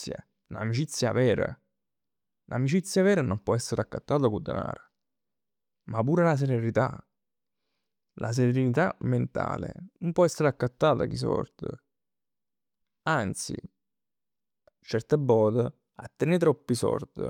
N'amicizia vera. N'amicizia vera nun pò essere accattata cu 'o denaro. Ma pure 'a serenità. La serenità mentale nun pò essere accattata cu 'e sord. Anzi, certe vvote, a tenè troppi sord